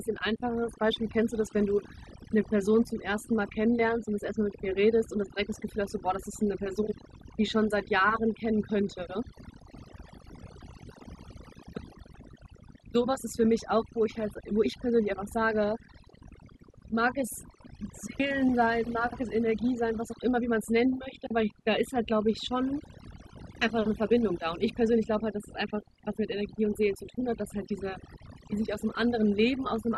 bisschen einfacheres Beispiel. Kennst du das, wenn du eine Person zum ersten Mal kennenlernst und das erstmal mit ihr redest und das direkt das Gefühl hast, so, boah, das ist eine Person, die ich schon seit Jahren kennen könnte. Sowas ist für mich auch, wo ich halt, wo ich persönlich einfach sage, mag es Seelen sein, mag es Energie sein, was auch immer, wie man es nennen möchte, aber ich, da ist halt, glaube ich, schon einfach eine Verbindung da. Und ich persönlich glaube halt, dass es einfach was mit Energie und Seelen zu tun hat, dass halt diese, die sich aus einem anderen Leben, aus einem